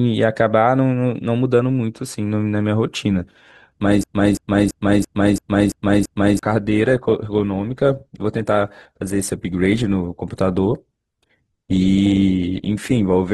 e acabar não, não não mudando muito, assim, no- na minha rotina. Mas cadeira eco- ergonômica, vou tentar fazer esse upgrade no computador e, enfim, vou ver